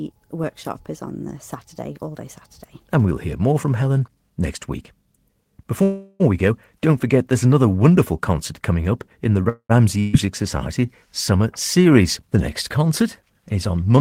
workshop is on the Saturday, all day Saturday. And we'll hear more from Helen next week. Before we go, don't forget there's another wonderful concert coming up in the Ramsey Music Society Summer Series. The next concert is on